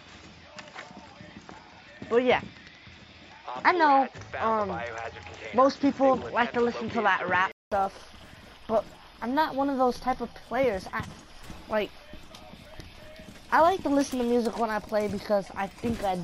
But yeah. I know, um, most people like to listen to that rap stuff, but I'm not one of those type of players. like, I like to listen to music when I play because I think I